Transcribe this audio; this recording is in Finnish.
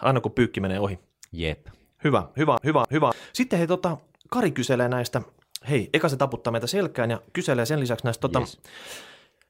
aina kun pyykki menee ohi. Jep. Hyvä, hyvä Sitten hei, tota, Kari kyselee näistä hei, eka se taputtaa meitä selkään ja kyselee sen lisäksi näistä tota, yes.